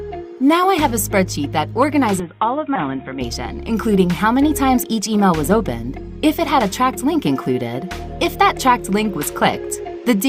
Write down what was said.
Now I have a spreadsheet that organizes all of my email information, including how many times each email was opened, if it had a tracked link included, if that tracked link was clicked, the date